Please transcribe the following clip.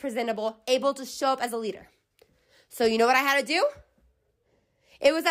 presentable, able to show up as a leader. So you know what I had to do? It was